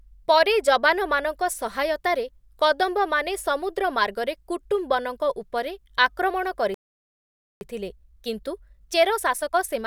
ପରେ ଯବାନମାନଙ୍କ ସହାୟତାରେ, କଦମ୍ବମାନେ ସମୁଦ୍ର ମାର୍ଗରେ କୁଟ୍ଟୁବନଙ୍କ ଉପରେ ଆକ୍ରମଣ କରିଥିଲେ, କିନ୍ତୁ ଚେର ଶାସକ